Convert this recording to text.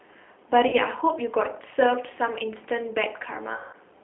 buddy I hope you got served some instant bad karma